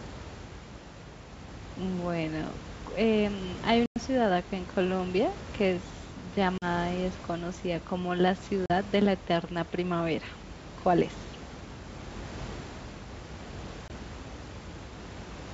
Bueno, em, hay una ciudad acá en Colombia que es llamada y es conocida como la ciudad de la eterna primavera. ¿Cuál es?